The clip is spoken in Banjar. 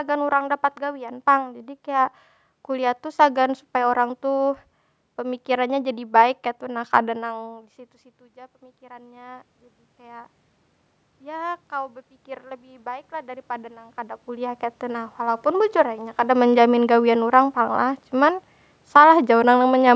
sagan urang dapat gawian pang. Jadi kaya, kuliah tu sagan supaya urang tu pemikirannya jadi baik kaytu nah. Kada nang di situ- situ ja pemikirannya. Jadi kaya, ya kawa bepikir lebih baik lah daripada nang kada kuliah kaytu nah. Walaupun bujur ai, nya kada menjamin gawian urang pang lah. Cuman, salah ja urang nang menyambat